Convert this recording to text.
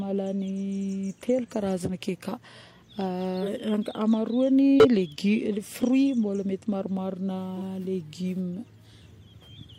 malagny telo karazagna ake ka˂ hesitation˃ hamaroagny mety fruit maromarogna légume